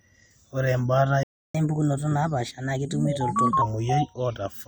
ore embaata opukunot napaasha na ketumoyu toltamoyia oata